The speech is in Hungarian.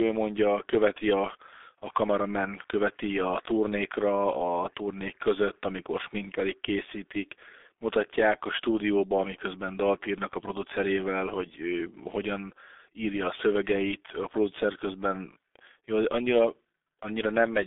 ő mondja, követi a, a kameramen, követi a turnékra, a turnék között, amikor sminkelik, készítik, mutatják a stúdióba, miközben dalt írnak a producerével, hogy ő hogyan írja a szövegeit, a producer közben jó, annyira, annyira nem megy